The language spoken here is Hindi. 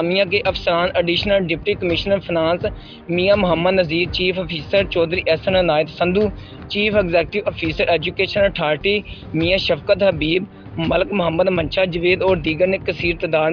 के अफसरान एडिशनल डिप्टी कमिश्नर फिनांस मियाँ Mohammad Nazir chief officer Chaudhry Ehsan Inayat Sandhu chief executive officer education authority मियाँ शफकत हबीब मलक मोहम्मद मंशा जवेद और दीगर ने कसर तदार